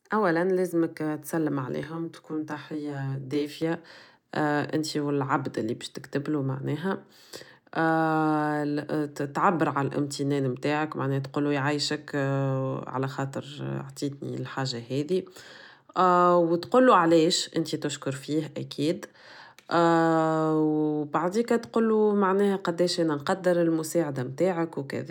اولا لازمك تسلم عليهم تكون تحية دافية انت و العبد اللي بش تكتبلو معناها تعبر عن الامتنان متاعك تقلو يعيشك على خاطر عطيتني الحاجة هادي و تقولو علاش انت تشكر فيه اكيد و بعديكا تقلو معناه قداش انا نقدر المساعدة متاعك و كدا